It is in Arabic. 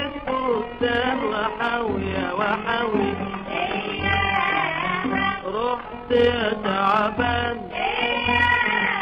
كنت تعبان